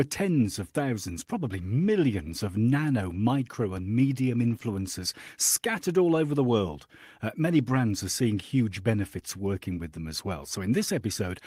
are tens of thousands, probably millions of nano, micro, and medium influencers scattered all over the world. Uh, many brands are seeing huge benefits working with them as well. So, in this episode,